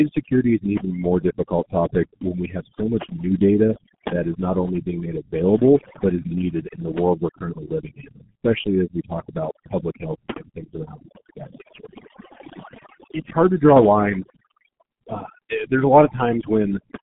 security is an even more difficult topic when we have so much new data that is not only being made available, but is needed in the world we're currently living in, especially as we talk about public health and things around that nature. It's hard to draw lines. Uh, there's a lot of times when